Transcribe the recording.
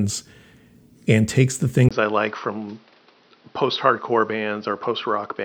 and takes the things I like from post hardcore bands or post rock